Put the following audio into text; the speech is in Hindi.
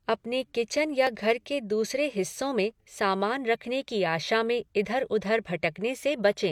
अपने किचन या घर के दूसरे हिस्सों में सामान रखने की आशा में इधर उधर भटकने से बचें।